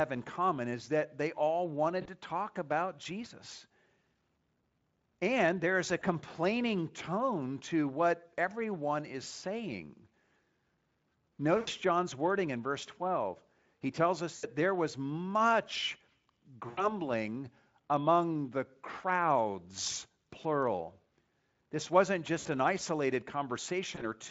have in common is that they all wanted to talk about Jesus. And there is a complaining tone to what everyone is saying. Notice John's wording in verse 12. He tells us that there was much grumbling among the crowds, plural. This wasn't just an isolated conversation or